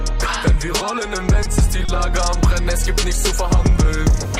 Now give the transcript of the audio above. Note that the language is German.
Wenn wir rollen im Benz, ist die Lage am Brennen, es gibt nichts zu verhandeln